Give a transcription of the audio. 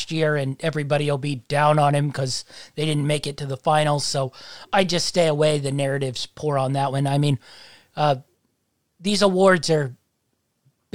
year, and everybody will be down on him because they didn't make it to the finals. So I just stay away. The narrative's poor on that one. I mean, uh, these awards are